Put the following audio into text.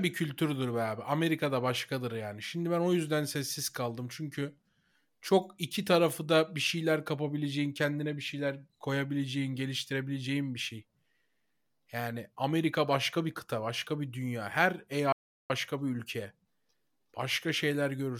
bir kültürdür be abi. Amerika'da başkadır yani. Şimdi ben o yüzden sessiz kaldım çünkü çok iki tarafı da bir şeyler kapabileceğin, kendine bir şeyler koyabileceğin, geliştirebileceğin bir şey. Yani Amerika başka bir kıta, başka bir dünya. Her eyaleti başka bir ülke. Başka şeyler görürsün,